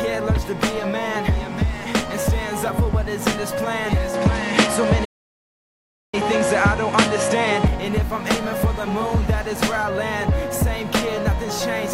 kid learns to be a man and stands up for what is in his plan. So many things that I don't understand. And if I'm aiming for the moon, that is where I land. Same kid, nothing's changed